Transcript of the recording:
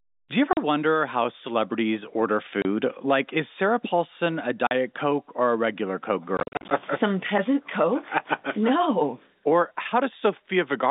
Do you ever wonder how celebrities order food? Like, is Sarah Paulson a Diet Coke or a regular Coke girlie? Some peasant Coke? No. Or how does Sofia Vergara